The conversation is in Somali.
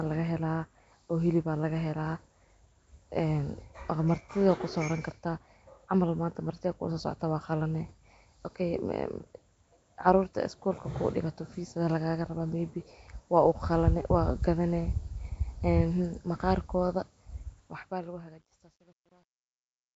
laga helaa. Buu hilibaa laga helaa. Eh, markii uu ku safran kartaa amal maanta marti ahaa ku soo socota waa qalan, Okay. Caruurta iskuul ku dhiibo fiisada lagaagana baah miibi waa u qalan waa gadanee. Ma qaarkood waxba lagu hagajista sida kuraasta,